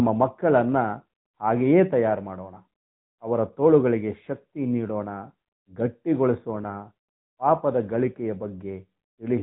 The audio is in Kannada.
ನಮ್ಮ ಮಕ್ಕಳನ್ನು ಹಾಗೆಯೇ ತಯಾರು ಮಾಡೋಣ ಅವರ ತೋಳುಗಳಿಗೆ ಶಕ್ತಿ ನೀಡೋಣ ಗಟ್ಟಿಗೊಳಿಸೋಣ ಪಾಪದ ಗಳಿಕೆಯ ಬಗ್ಗೆ ತಿಳಿ